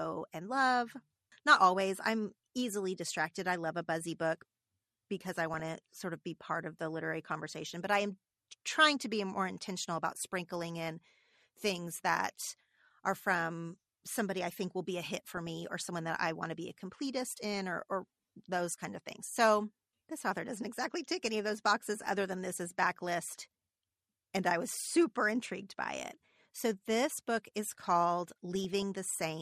know and love. Not always. I'm easily distracted. I love a buzzy book because I want to sort of be part of the literary conversation, but I am trying to be more intentional about sprinkling in things that are from somebody I think will be a hit for me or someone that I want to be a completist in or, or those kind of things. So this author doesn't exactly tick any of those boxes other than this is backlist. And I was super intrigued by it. So this book is called Leaving the Saints